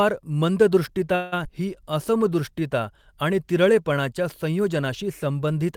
मंददृष्टिता ही असमदृष्टिता आणि तिरळेपणाच्या संयोजनाशी संबंधित